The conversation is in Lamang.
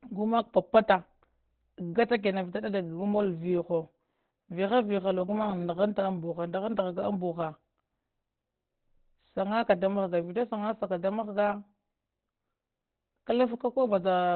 gumak papata daƙƙata kenan gumull vihowo, viɦapulhalowo gumak pahanta an buɦa, dahan dahalowo an buha shanka da mahagga vita shangasank da mahagga kalafka koh batta